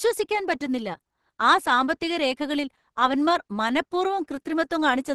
വിശ്വസിക്കാൻ പറ്റുന്നില്ല! ആ സാമ്പത്തിക രേഖകളിൽ അവന്മാര്‍ മനപ്പൂർവ്വം കൃത്രിമത്വം കാണിച്ചതാ.